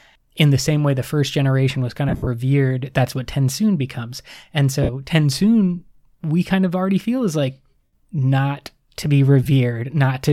in the same way the first generation was kind of revered, that's what TenSoon becomes. And so TenSoon, we kind of already feel is like not to be revered, not to